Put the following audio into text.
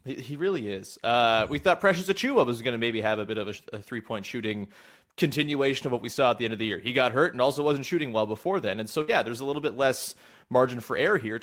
He, really is. Uh, we thought Precious Achiuwa was going to maybe have a bit of a, a three point shooting continuation of what we saw at the end of the year. He got hurt and also wasn't shooting well before then. And so, yeah, there's a little bit less margin for error here